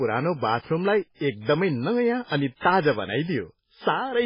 पुरानो बाथरुमलाई एकदमै नयाँ अनि ताजा बनाइदियो। साह्रै